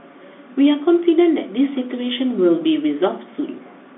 we are confident that this situation will be resolved soon